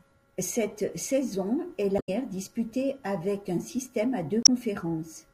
Cette saison est la dernière disputée avec un système à deux Conférences.